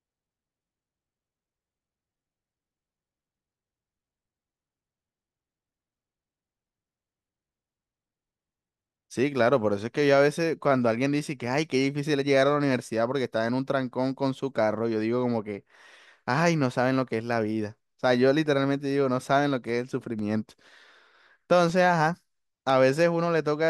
Sí, claro, por eso es que yo a veces cuando alguien dice que, ay, qué difícil es llegar a la universidad porque está en un trancón con su carro, yo digo como que, ay, no saben lo que es la vida. O sea, yo literalmente digo, no saben lo que es el sufrimiento. Entonces, ajá, a veces uno le toca